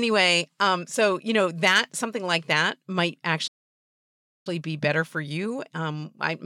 Anyway, um, so you know that something like that might actually be better for you. Um, I'm